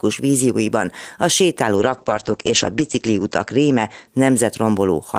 vízióiban a sétáló rakpartok és a bicikliutak réme nemzetromboló